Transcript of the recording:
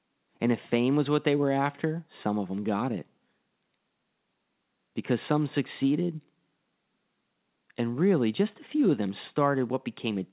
And if fame was what they were after, some of them got it. Because some succeeded and really, just a few of them started what became a